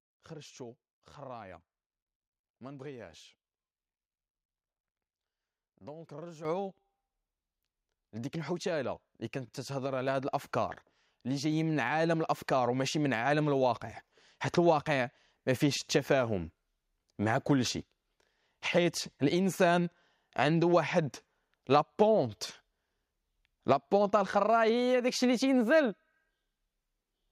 خرجتو خرايه ما نبغيهاش دونك نرجعو لديك الحتاله اللي كانت تتهضر على هاد الافكار اللي جايين من عالم الافكار وماشي من عالم الواقع حيت الواقع ما فيهش التفاهم مع كل شيء حيت الانسان عنده واحد لابونت لابونت الخرايه هي داكشي اللي تينزل